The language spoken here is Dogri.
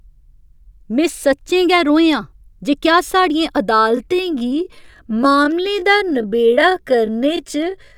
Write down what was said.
में सच्चें गै रोहें आं जे क्या साढ़ियें अदालतें गी मामलें दा नबेड़ा करने च